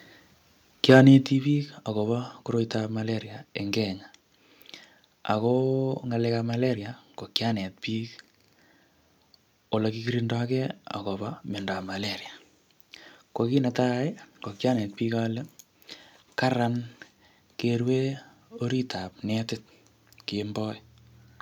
Kianeti biik akobo malaria en Kenya, ak ko ng'alekab malaria ko kianet biik olekikiindoke akobo miondab malaria, ko kii netaa ko kianet biik olee Karan kerwee oriitab netit en kemboi